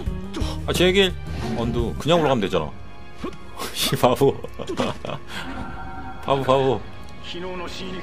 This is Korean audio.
아 제길 언두 그냥 올라가면 되잖아 이 바보 바보 바보